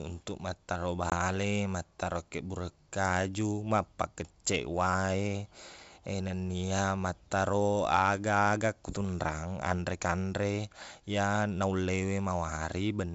untuk mattaro bale mattaro akkeqbureng kaju mappakecceq wae e nennia mattaro aga-aga kotu nrang anre-kanre iya naulle we mawari